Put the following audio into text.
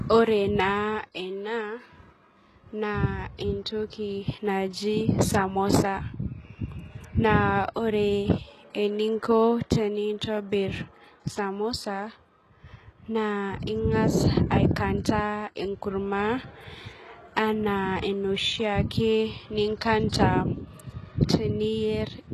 Ore naa enaa entoki najii samosa naa ore eninko tenintobir samosa naa ingas aikanta enkurumwa anaa enoshi ake ninkanta teniyer